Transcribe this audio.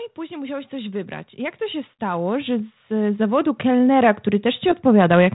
i później musiałeś coś wybrać. Jak to się stało, że z zawodu kelnera, który też ci odpowiadał, jak